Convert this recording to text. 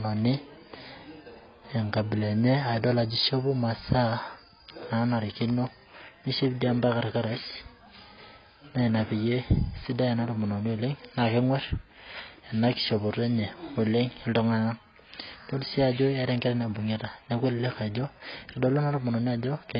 enkabila enye idol ajo ishopo masaa nanarikino nishop irkarash na inapee kesidai enatomononi oleng amu kenguar enakishopto enye ltunganak idol ajo eeta enkerai naibungita neakubitodolu enatomononi ajo